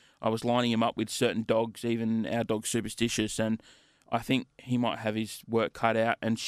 I was lining him up with certain dogs, even our dog Superstitious, and I think he might have his work cut out. And